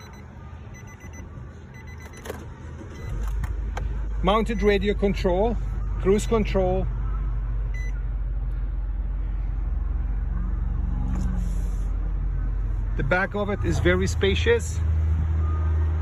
mounted radio control, cruise control, The back of it is very spacious.